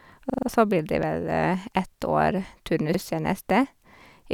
Og så blir det vel ett år turnustjeneste i